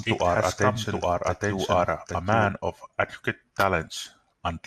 It has come to our attention that you are a man of adequate talents and